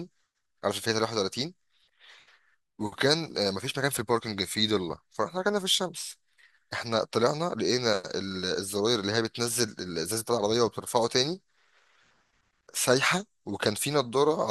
عارف فيها 31 وكان آه مفيش مكان في الباركنج في ضله فاحنا كنا في الشمس احنا طلعنا لقينا ال- الزراير اللي هي بتنزل الازاز بتاع العربيه وبترفعه تاني سايحه وكان في نضاره